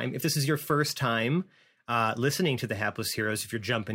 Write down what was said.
time if this is your first time uh, listening to the hapless heroes if you're jumping